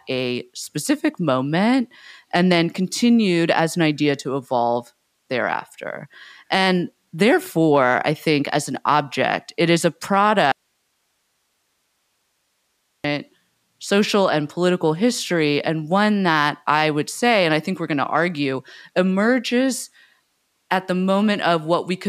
a specific moment and then continued as an idea to evolve thereafter. And Therefore, I think as an object, it is a product contingent social and political history, and one that I would say, and I think we're going to argue, emerges at the moment of what we could